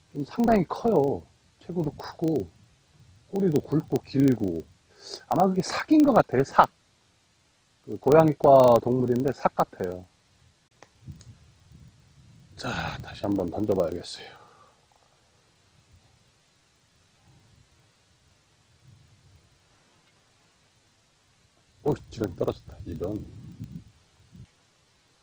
좀 상당히 커요. 체구도 크고 꼬리도 굵고 길고 아마 그게 삭인 것 같아요. 삭. 그 고양이과 동물인데 삭 같아요. 자, 다시 한번 던져봐야겠어요. 어, 지렁이 떨어졌다. 이런.